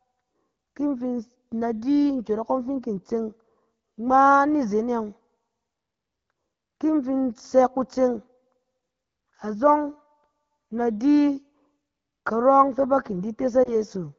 ki in fin, in da di nkyɔrɔng ɔng fin in kin tseng ngma ni zen e yɔng, ki in fin sɛ kutseng azɔng na di karɔ yɔng fɛ ba kin di tes ayeso,